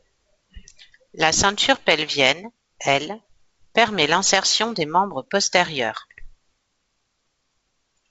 La ceinture pelvienne, elle, permet l'insertion des membres postérieurs.